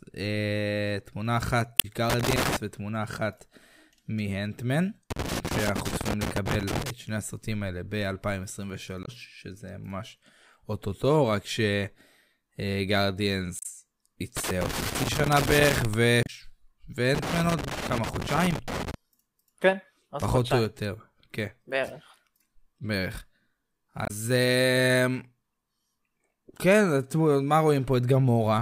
uh, תמונה אחת מגרדיאנס ותמונה אחת מהנטמן, שאנחנו צפויים לקבל את שני הסרטים האלה ב-2023, שזה ממש אוטוטו, רק שגרדיאנס uh, יצא עוד חצי שנה בערך, ו... ואנטמן עוד כמה חודשיים? כן, אז פחות חודשיים. או יותר, כן. בערך. בערך. אז אמ, כן, מה רואים פה? את גמורה,